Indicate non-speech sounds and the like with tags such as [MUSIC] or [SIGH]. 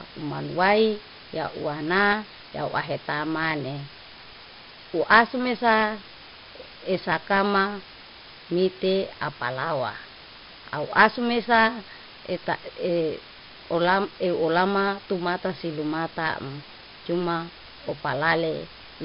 manuwai, yauwana yauahetamane, uhashsumesa esakama miti apalawa. Au ashumesa eta e [HESITATION] eu ulama tuma silumata em cuma opalale